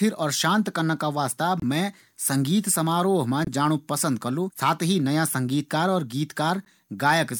और शांत करना का वास्ता मैं संगीत समारोह मा जाणु पसंद करलू। साथ ही नया संगीतकार, गीतकार और गायकों